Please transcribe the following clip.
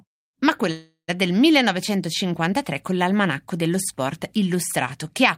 ma quella del 1953 con l'almanacco dello Sport Illustrato, che ha